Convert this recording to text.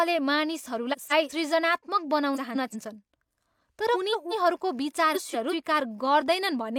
मानिसहरूलाई सृजनात्मक बनाउन चाहन्छन् तर उनीहरूको विचारहरू स्वीकार गर्दैनन् भने